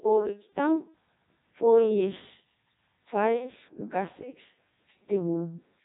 ule kitau four years, five maka six tewo